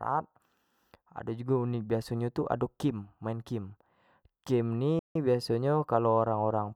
ado jugo unik biaso nyo ni ado kim main kim, kim ini kalo orang-orang